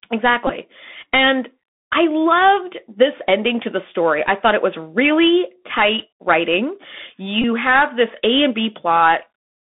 Exactly. And I loved this ending to the story. I thought it was really tight writing. You have this A and B plot